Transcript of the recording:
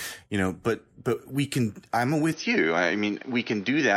you know, but, but we can, I'm with you. I mean, we can do that